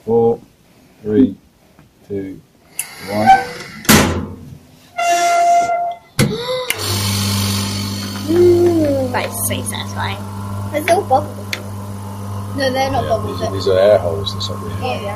Four, three, two, one. Ooh, that is so satisfying. There's all bubbles. No, they're not yeah, bubbles. These, are air holes. or something. Yeah.